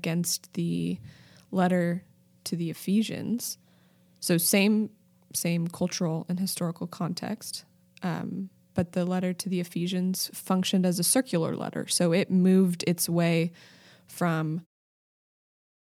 against the letter to the Ephesians. So same same cultural and historical context. Um, but the letter to the Ephesians functioned as a circular letter. So it moved its way from church to church to